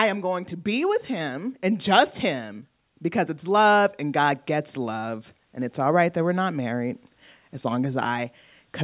am going to be with him and just him because it's love and God gets love. And it's all right that we're not married as long as I